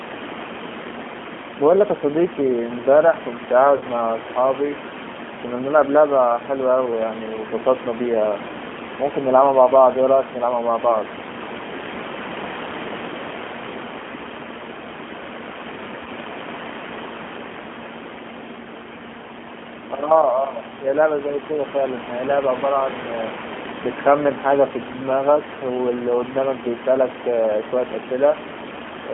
بقول لك يا صديقي امبارح كنت قاعد مع اصحابي كنا بنلعب لعبة حلوة أوي يعني واتبسطنا بيها ممكن نلعبها مع بعض ايه رأيك نلعبها مع بعض اه اه هي لعبة زي كده فعلا هي لعبة عبارة عن آه، بتخمن حاجة في دماغك واللي قدامك بيسألك آه، شوية أسئلة